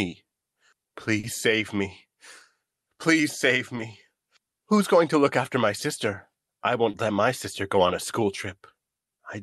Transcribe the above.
me. Please save me. Please save me. Who's going to look after my sister? I won't let my sister go on a school trip. I